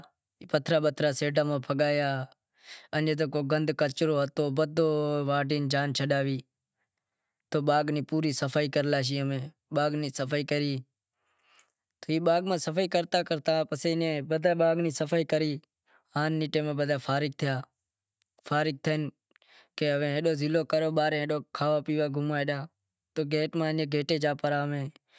پتھرا بتھرا سیڈاں میں پھگایا ان کو گند کچرو ہتو ای بدہو واڈھے جان چھڈائی باغ نیں پوری صفائی کرے لاشے امیں، باغ میں صفائی کتا کرتا بدہے باغ نیں صفائی کرے پسے زایا